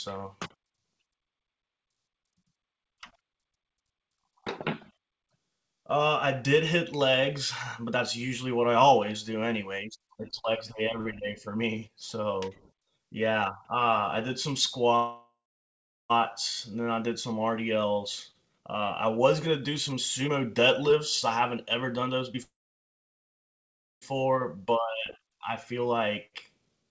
So, uh, I did hit legs, but that's usually what I always do, anyways. It's legs day every day for me. So, yeah, uh, I did some squats, and then I did some RDLs. Uh, I was gonna do some sumo deadlifts. I haven't ever done those before, but I feel like